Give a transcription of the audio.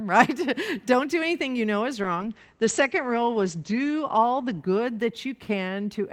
right? Don't do anything you know is wrong. The second rule was do all the good that you can to